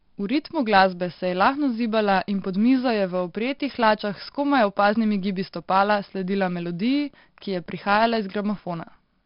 V ritmu glasbe se je lahno zibala in pod mizo je v oprijetih hlačah s komaj opaznimi gibi stopala sledila melodiji, ki je prihajala iz gramofona.